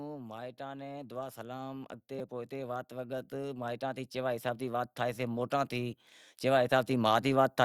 مائیٹاں میں دعا سلام اگتے پوئتے وات وگت کیوا حساب سیں موٹا سیں وات تھائیسے چیوا حساب سیں ما سیں وات